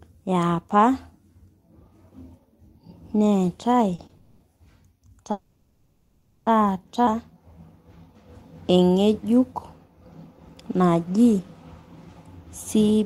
eapa ,neetae taata engejuk naji